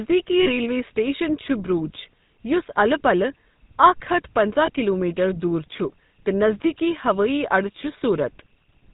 نزدیكی railway station چھ بروچ یس الہٕ پلہٕ اکھ ہتھ پنژہ كِلومیٹر دوٗر چھ تہٕ نزدیكی ہوٲیی اڈٕ چھ سوٗرت ۔